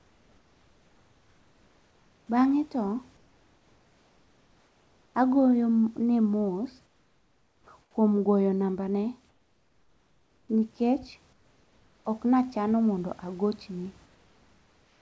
Bang'e to agoyo ne mos kuom goyo namba ne nikech ok nachano mondo agochne.